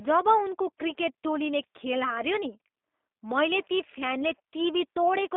जब उनको क्रिकेट टोलीले खेल हाऱ्यो नि, मैले ती फ्यानले टिभी तोडेको